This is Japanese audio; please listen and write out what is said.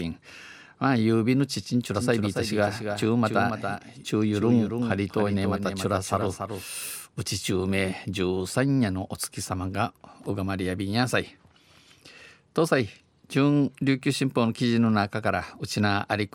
ん。まあ、郵便の父にちゅらさいびいたしが、ちゅうまた、ちゅうゆるん、はりといねまたちゅらさる。うちちゅうめ、十三夜のお月様が、おがまりやびんやさい。東西、ん、琉球新報の記事の中から、うちなありく